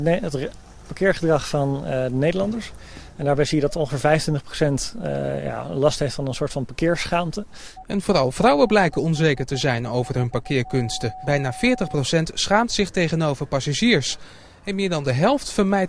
het parkeergedrag van eh, de Nederlanders. En daarbij zie je dat ongeveer 25% eh, ja, last heeft van een soort van parkeerschaamte. En vooral vrouwen blijken onzeker te zijn over hun parkeerkunsten. Bijna 40% schaamt zich tegenover passagiers. En meer dan de helft vermijdt